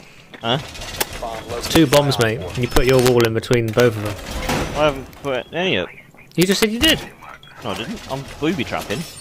Huh? It's two bombs, mate. You put your wall in between both of them. I haven't put any up. You just said you did. No, I didn't. I'm booby trapping.